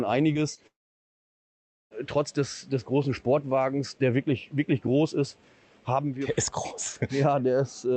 einiges. trotz des, des großen Sportwagens, der wirklich, wirklich groß ist, haben wir... Der ist groß. Ja, der ist, äh,